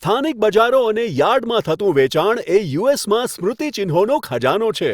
સ્થાનિક બજારો અને યાર્ડમાં થતું વેચાણ એ યુ.એસ.માં સ્મૃતિચિહ્નોનો ખજાનો છે.